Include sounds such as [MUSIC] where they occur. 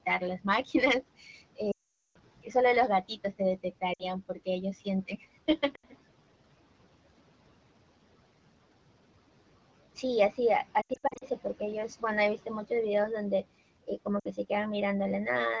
las máquinas. [LAUGHS] Eh, solo los gatitos te detectarían porque ellos sienten. Sí, así, a- así parece, porque ellos, bueno, he visto muchos videos donde eh, como que se quedan mirando a la nada